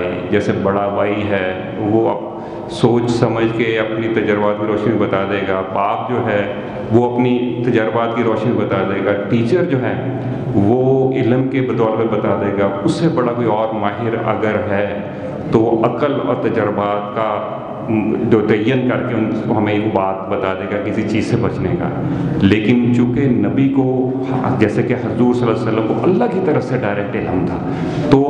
جیسے بڑا بھائی ہے وہ سوچ سمجھ کے اپنی تجربات کی روشنی بتا دے گا باپ جو ہے وہ اپنی تجربات کی روشنی بتا دے گا ٹیچر جو ہے وہ علم کے بدول بتا دے گا اس سے بڑا کوئی اور ماہر اگر ہے تو عقل اور تجربات کا جو تعین کر کے ان ہمیں بات بتا دے گا کسی چیز سے بچنے کا لیکن چونکہ نبی کو جیسے کہ حضور صلی اللہ علیہ وسلم کو اللہ کی طرف سے ڈائریکٹ علم تھا تو